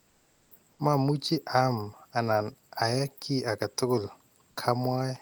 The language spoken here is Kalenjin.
"Mamuchi aam anan aee kii ake tukul", kamwae